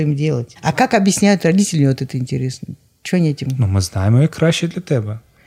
им делать. А как объясняют родители, вот это интересно. что они тим? Ну, мы знаем, як краще для тебя.